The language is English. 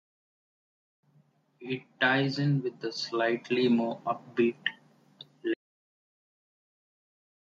It ties in with the slightly more upbeat